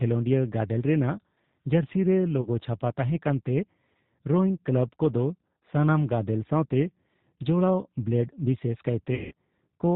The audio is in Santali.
ᱠᱷᱮᱞᱚᱱᱰᱤᱭᱟᱹ ᱜᱟᱫᱮᱞ ᱨᱮᱱᱟᱜ ᱡᱟᱹᱨᱥᱤ ᱨᱮ ᱞᱳᱜᱳ ᱪᱷᱟᱯᱟ ᱛᱟᱦᱮᱸ ᱠᱟᱱ ᱛᱮ, ᱨᱳᱭᱤᱝ ᱠᱞᱟᱵ ᱠᱚᱫᱚ ᱥᱟᱱᱟᱢ ᱜᱟᱫᱮᱞ ᱥᱟᱣᱛᱮ ᱡᱚᱲᱟᱣ ᱵᱞᱮᱰ ᱵᱤᱥᱮᱥ ᱠᱟᱭᱛᱮ ᱠᱚ